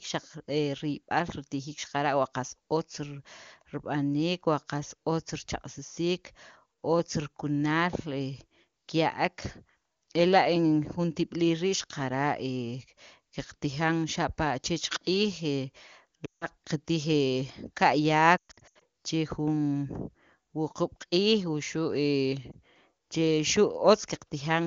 xaq riyb'al ritijiik xaqara' wa qas otz rib'aniik, wa qas otz richaq'sisiik, otz rikunal kiya'ek ela' jun tib'iliil xaqara' qatijan, xapa' chech q'iij, he laaq' qatij ka'yaq che jun wuquub' q'iij, wuxu' che xu' otz qatijan